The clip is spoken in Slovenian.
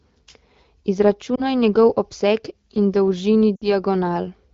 Izračunaj njegov obseg in dolžini diagonal.